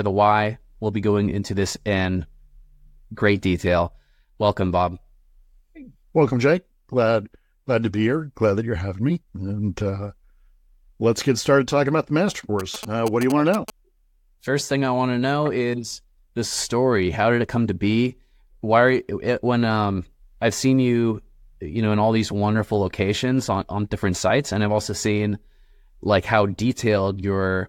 the why. We'll be going into this in great detail. Welcome, Bob. Welcome, Jake. Glad glad to be here. Glad that you're having me. And uh, let's get started talking about the master course. Uh, what do you want to know? First thing I want to know is the story. How did it come to be? Why? Are you, it, when um I've seen you, you know, in all these wonderful locations on, on different sites. And I've also seen like how detailed your